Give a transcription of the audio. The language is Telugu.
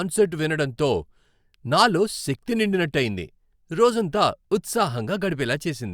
కాన్సర్ట్ వినడంతో నాలో శక్తి నిండినట్టు అయింది, రోజంతా ఉత్సాహంగా గడిపేలా చేసింది.